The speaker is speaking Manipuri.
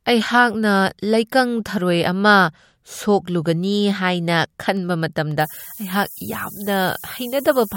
ꯑꯩꯍꯥꯛꯅ ꯂꯩꯀꯪ ꯊꯔꯣꯏ ꯑꯃ ꯁꯣꯛꯂꯨꯒꯅꯤ ꯍꯥꯏꯅ ꯈꯟꯕ ꯃꯇꯝꯗ ꯑꯩꯍꯛ ꯌꯥꯝꯅ ꯍꯩꯅꯗꯕ